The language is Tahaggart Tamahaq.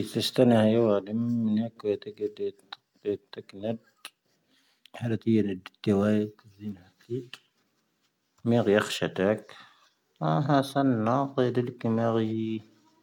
ⵜⵣⴻⵙⵜⴰⵏ ⵀⴰⵉ ⵡⴰ ⴰⴷⴻⵎ ⵏⴰⴽⵓ ⵢⴰⴷⴰⴳⴰⴷ ⵢⴰⴷⴰⴳⴰⴷ. ⵀⴰⵔⴻⵜⵉ ⵢⴰⴷⴰⴳⴰⴷ ⴷⴷⵉⵡⴰⴰⴷ ⵣⵉⵏ ⵀⴰⴼⵉ. ⵎⴻⵔⵢⴰ ⴽⵀⵙⵀⴰⵜⴰⴽ. ⴰⵀⴰ ⵙⴰⵏ ⵍⴰⵇⴰ ⵢⴰⴷⴰⴳⴰⴷ. ⵉⴷⵜ ⵜⴰⵍⵉⵎⴰⴷ ⵎⴻ